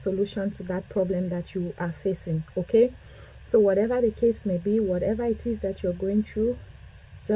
solution to that problem that you are facing okay so whatever the case may be whatever it is that you're going through